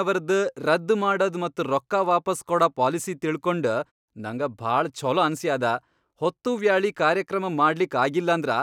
ರದ್ದ್ ಮಾಡದು ಮತ್ ರೊಕ್ಕಾ ವಾಪಾಸ್ ಕೊಡ ಪಾಲಿಸಿ ತಿಳ್ಕೊಂಡ್ ನಂಗ ಭಾಳ ಛೊಲೋ ಅನಸ್ಯಾದ, ಹೊತ್ತುವ್ಯಾಳಿ ಕಾರ್ಯಕ್ರಮ ಮಾಡ್ಲಿಕ್ ಆಗಿಲ್ಲಂದ್ರ